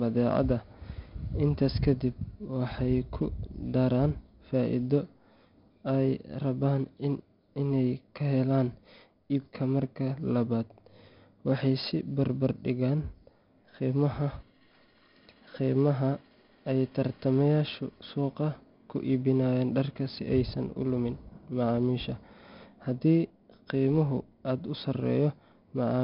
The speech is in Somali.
badeecada. Intaas kadib, waxay ku daraan faa’iido ay rabaan inay ka helaan iibka. Marka labaad, waxay is barbar dhigaan qiimaha ay tartamayaashu suuqa ku iibinayaan dharka si aysan u lumin macaamiisha. Haddii qiimuhu aad u sareeyo,